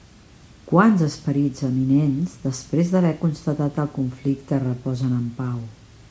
Quants esperits eminents, després d'haver constatat el conflicte, reposen en pau!